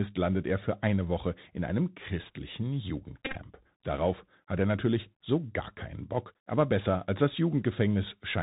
ist, landet er für eine Woche in einem christlichen Jugendcamp. Darauf hat er natürlich so gar keinen Bock, aber besser als das Jugendgefängnis scheint